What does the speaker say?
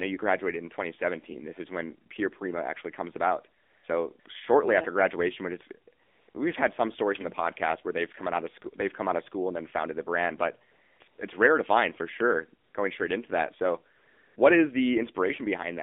know you graduated in 2017. This is when Pure Parima actually comes about. So shortly yeah. after graduation, which is we've had some stories in the podcast where they've come out of school they've come out of school and then founded the brand but it's it's rare to find for sure going straight into that so what is the inspiration behind